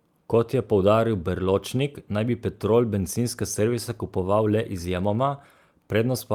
Kot je poudaril Berločnik, naj bi Petrol bencinske servise kupoval le izjemoma, prednost